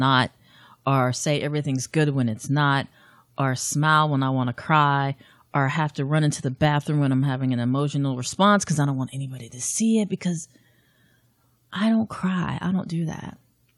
not, or say everything's good when it's not, or smile when I want to cry, or have to run into the bathroom when I'm having an emotional response because I don't want anybody to see it because I don't cry. I don't do that.